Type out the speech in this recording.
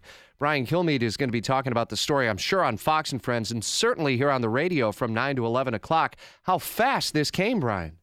Brian Kilmeade is going to be talking about the story, I'm sure, on Fox and Friends, and certainly here on the radio from 9 to 11 o'clock. How fast this came, Brian.